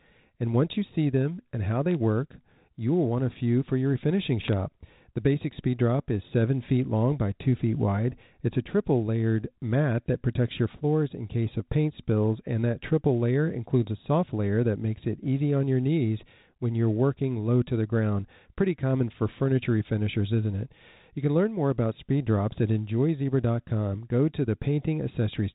and once you see them and how they work, you will want a few for your refinishing shop. The basic speed drop is 7 feet long by 2 feet wide. It's a triple layered mat that protects your floors in case of paint spills, and that triple layer includes a soft layer that makes it easy on your knees when you're working low to the ground. Pretty common for furniture refinishers, isn't it? You can learn more about speed drops at enjoyzebra.com. Go to the Painting Accessories